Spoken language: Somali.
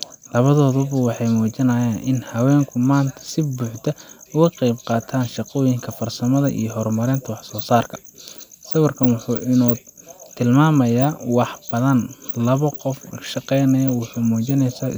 Labadooduba waxay muujinayaan in haweenku maanta si buuxda uga qayb qaataan shaqooyinka farsamada iyo hormarinta waxsoosaarka. Sawirkan wuxuu inoo tilmaamayaa wax ka badan labo qof oo shaqaynaya. Wuxuu muujinayaa